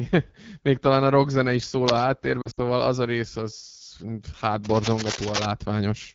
Még talán a rockzene is szól a háttérben, szóval az a rész az hátborzongatóan látványos.